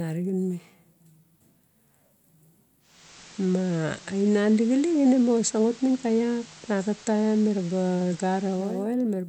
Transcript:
arixen me. Ma ainan lixilik ine moxa sangot minin kalap taxa taen mera ba gara oil meriba